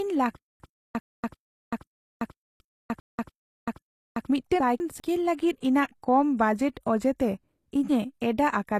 ᱤᱧ ᱞᱟᱹᱠᱛᱤᱭᱟᱱᱟᱜ ᱢᱤᱫᱴᱟᱝ ᱥᱟᱭᱠᱮᱞ ᱞᱟᱹᱜᱤᱫ ᱤᱧᱟᱹᱜ ᱠᱚᱢ ᱵᱟᱡᱮᱴ ᱚᱡᱮᱛᱮ ᱤᱧᱮ ᱮᱸᱰᱟᱜ